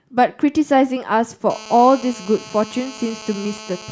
but criticising us for all this good fortune seems to miss the